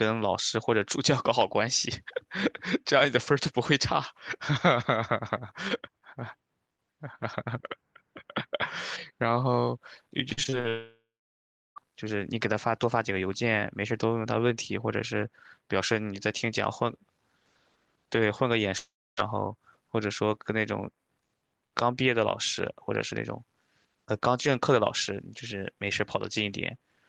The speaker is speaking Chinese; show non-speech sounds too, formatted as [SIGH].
跟老师或者助教 [LAUGHS] 搞好关系，[LAUGHS] 这样你的分儿就不会差。[LAUGHS] 然后，尤其是 就是你给他发多发几个邮件，没事都问问他问题，或者是表示你在听讲或对，混个眼然后或者说跟那种刚毕业的老师，或者是那种呃刚正课的老师，就是没事儿跑得近一点，